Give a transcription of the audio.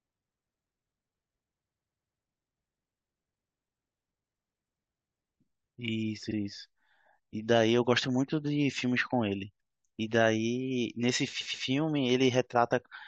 Isso, isso. E daí eu gosto muito de filmes com ele. E daí, nesse filme, ele retrata